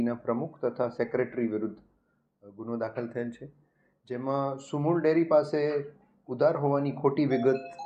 પ્રમુખ તથા સેક્રેટરી વિરુદ્ધ ગુનો દાખલ થયેલ છે જેમાં સુમૂલ ડેરી પાસે ઉદાર હોવાની ખોટી વિગત